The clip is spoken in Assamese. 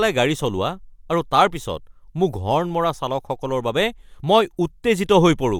গাড়ী চলোৱা আৰু তাৰ পিছত মোক হৰ্ণ মৰা চালকসকলৰ বাবে মই উত্তেজিত হৈ পৰোঁ।